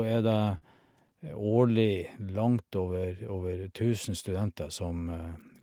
er det årlig langt over over tusen studenter som